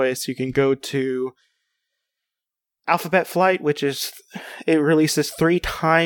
voice, you can go to Alphabet Flight, which is it releases three times